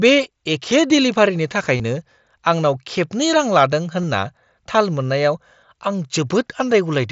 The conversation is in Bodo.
बे एखे देलिभारिनि थाखायनो आंनाव खेबनै रां लादों होन्ना थाल मोन्नायाव आं जोबोद आन्दायगुलायदों।